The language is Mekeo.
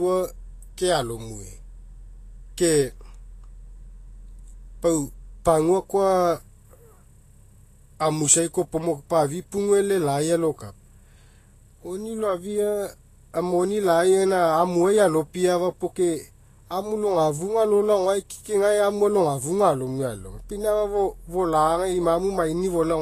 efua ke alomue. Ke pau pagua koa amuisai kopoga mokapa afipugu e'elelai alokapa. Moni loafia ga moni lai aga amuai alo piafa puo ke amu logafuga lolao gae ke amu alogafuga alomue alomai. Ke inae afa folagai imamu maini folao